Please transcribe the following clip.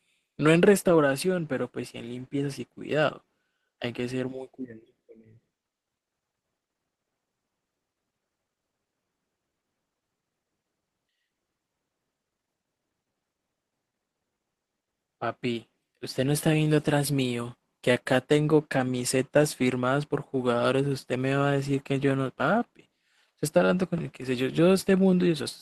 no en restauración, pero pues sí en limpiezas y cuidado. Hay que ser muy cuidadoso. Papi, usted no está viendo atrás mío, que acá tengo camisetas firmadas por jugadores. Usted me va a decir que yo no. Papi, usted está hablando con el que sé yo. Yo de este mundo, yo, sé, usted